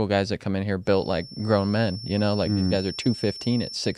guys that come in here built like grown men, you know, like mm-hmm. these guys are 215 at 16.